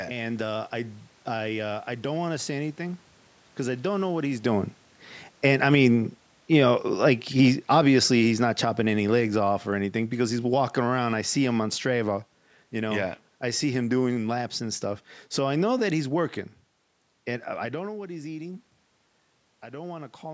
and uh, I I uh, I don't want to say anything because I don't know what he's doing, and I mean you know, like he's obviously he's not chopping any legs off or anything because he's walking around. I see him on Strava, you know, yeah. I see him doing laps and stuff. So I know that he's working. And I don't know what he's eating. I don't want to call